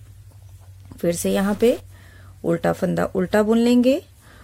फिर से यहाँ पे उल्टा फंदा उल्टा बुन लेंगे